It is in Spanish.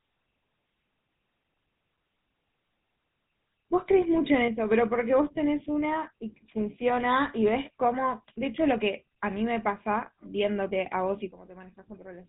Vos crees mucho en eso, pero porque vos tenés una y funciona y ves cómo, de hecho lo que a mí me pasa viéndote a vos y cómo te manejas con tu relación